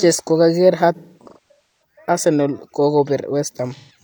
kogakiger Hat-trick ,Arsenal kokobir West Ham.